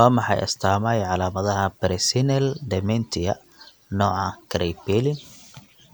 Waa maxay astamaha iyo calaamadaha Presenile dementia, nooca Kraepelin?